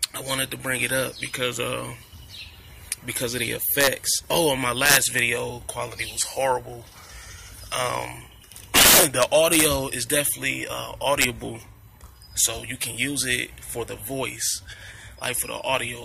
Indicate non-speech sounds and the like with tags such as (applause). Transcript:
I wanted to bring it up because uh, because of the effects. Oh, my last video quality was horrible. Um, (clears throat) the audio is definitely uh, audible so you can use it for the voice, like for the audio,